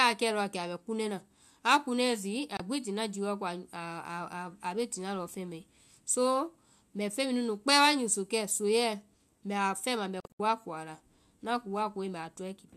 a kɛ a lɔ kɛ a bɛ kunɛ na, a kunɛe zi gbi ti ji wa ko, a bee tina lɔ fɛmae ko, so mbɛ feŋ mɛ nunu kpɛɛ wa usu kɛ, soeiɛ mbɛ a fɛma mbɛ koa ko a la ŋna koa koe mbɛ a tɔɛ kipi,